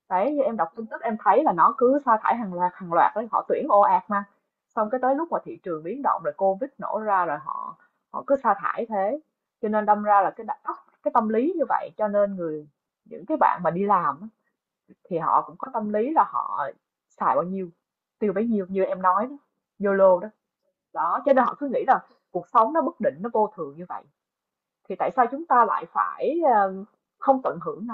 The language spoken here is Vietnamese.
Đấy, như em đọc tin tức em thấy là nó cứ sa thải hàng loạt hàng loạt đấy, họ tuyển ồ ạt mà. Xong cái tới lúc mà thị trường biến động rồi Covid nổ ra rồi họ họ cứ sa thải thế. Cho nên đâm ra là cái đ- cái tâm lý như vậy cho nên người những cái bạn mà đi làm á, thì họ cũng có tâm lý là họ xài bao nhiêu tiêu bấy nhiêu như em nói đó YOLO đó đó cho nên họ cứ nghĩ là cuộc sống nó bất định nó vô thường như vậy thì tại sao chúng ta lại phải ờ, không tận hưởng